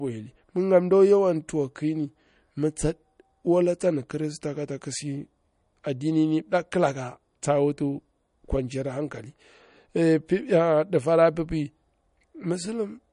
nda takwa yawan tuwa kim, wala tsan krista ka kizi adini ni, musulum